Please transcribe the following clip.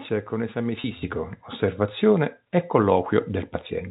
inizia con esame fisico, osservazione e colloquio del paziente.